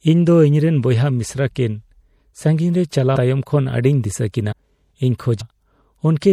ᱤᱧ ᱫᱚ ᱤᱧᱨᱮᱱ ᱵᱚᱭᱦᱟ ᱢᱤᱥᱨᱟ ᱠᱤᱱ ᱥᱟᱸᱜᱤᱧ ᱨᱮ ᱪᱟᱞᱟᱣ ᱛᱟᱭᱚᱢ ᱠᱷᱚᱱ ᱟᱹᱰᱤᱧ ᱫᱤᱥᱟᱹᱠᱤᱱᱟ ᱾ ᱤᱧ ᱠᱷᱚᱡᱟ ᱩᱝᱠᱤᱱ